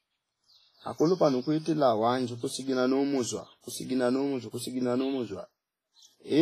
akulu panu kwitila wanju kusigina nuumuzwa kusigina nuumuzwa kusigina nuumuzwa